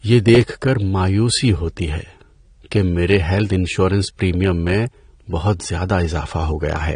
یہ دیکھ کر مایوسی ہوتی ہے کہ میرے ہیلتھ انشورنس پریمیم میں بہت زیادہ اضافہ ہو گیا ہے۔